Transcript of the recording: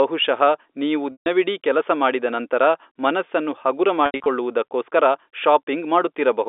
ಬಹುಶಃ ನೀವು ದಿನವಿಡೀ ಕೆಲಸಮಾಡಿದ ನಂತರ ಮನಸ್ಸನ್ನು ಹಗುರಮಾಡಿಕೊಳ್ಳುವುದಕ್ಕೋಸ್ಕರ ಶಾಪಿಂಗ್ ಮಾಡುತ್ತಿರಬಹುದು.